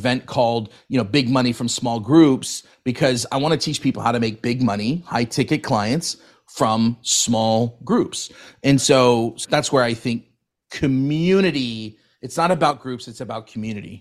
event called you know big money from small groups because i want to teach people how to make big money high ticket clients from small groups. And so that's where I think community, it's not about groups, it's about community.